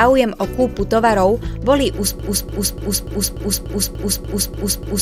záujem o kúpu tovarov, boli uspokojení